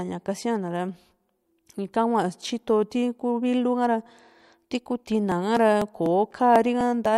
ña kasiana ra ika hua tyito ti kuu vilu hara ti ku tina hara kò´o ka´ri ha nta